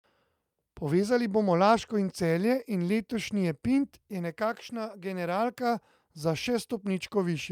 Povezali bomo Laško in Celje in letošnji Epint je nekakšna generalka za še stopničko višje.